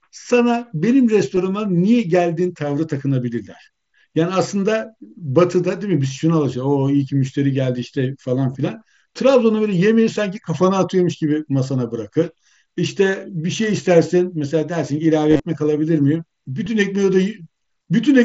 sana benim restorana niye geldiğin tavrı takınabilirler. Yani aslında batıda değil mi biz şunu alacağız. O iyi ki müşteri geldi işte falan filan. Trabzon'da böyle yemeği sanki kafana atıyormuş gibi masana bırakır. İşte bir şey istersin mesela dersin ki ilave ekmek alabilir miyim? Bütün ekmeği de bütün